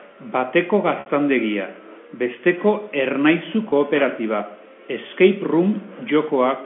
Bateko gaztandegia, besteko Ernaizu kooperatiba, escape-room jokoak...